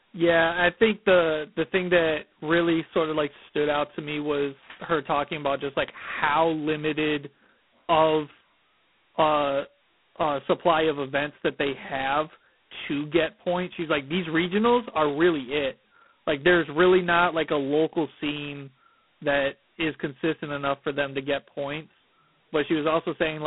Yeah, I think the the thing that really sort of like stood out to me was her talking about just like how limited of uh uh supply of events that they have to get points. She's like these regionals are really it. Like there's really not like a local scene that is consistent enough for them to get points. But she was also saying